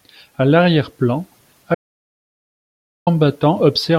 À l'arrière-plan, à combattants observent